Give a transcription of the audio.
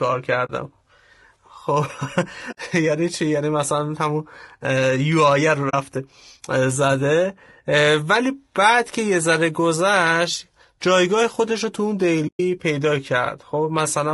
کار کردم خب یعنی چی یعنی مثلا همون یو آی رو رفته زده ولی بعد که یه ذره گذشت جایگاه خودش رو تو اون دیلی پیدا کرد خب مثلا